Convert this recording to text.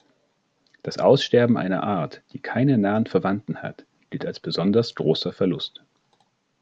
Das Aussterben einer Art, die keine nahen Verwandten hat, gilt als besonders großer Verlust.